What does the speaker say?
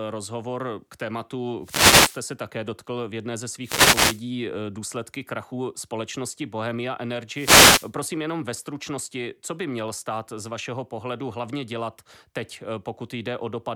rozhovor k tématu, kterého jste se také dotkl v jedné ze svých odpovědí eh, důsledky krachu společnosti Bohemia Energy. Prosím jenom ve stručnosti, co by měl stát z vašeho pohledu hlavně dělat teď, eh, pokud jde o